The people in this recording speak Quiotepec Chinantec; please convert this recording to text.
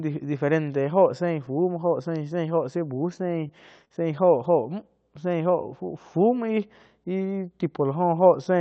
diferente óho fú muoh óho sein, sein sá buh sein oh müh sein óho fu muo íh-íh tipo la óh sein